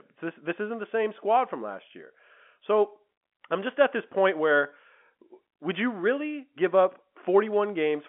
This this isn't the same squad from last year, so I'm just at this point where would you really give up 41 games,